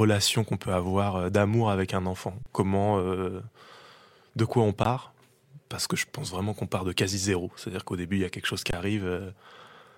relation qu'on peut avoir euh, d'amour avec un enfant. Comment, euh, de quoi on part Parce que je pense vraiment qu'on part de quasi zéro. C'est-à-dire qu'au début, il y a quelque chose qui arrive.